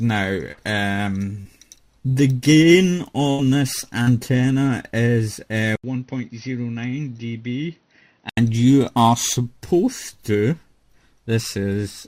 now. Um, the gain on this antenna is uh, 1.09 dB and you are supposed to, this is